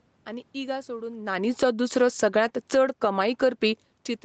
आनी ईगा सोडून नानीचो दुसरो सगळ्यांत चड कमाई करपी